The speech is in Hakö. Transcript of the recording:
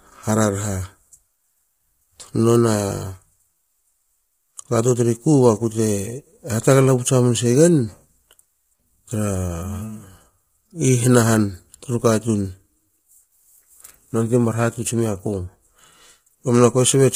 a rarha. Nona katu triku bakute hatagla puts hamanse gen i hana han tru katun. nonti mar hatots miaku. Ko sbe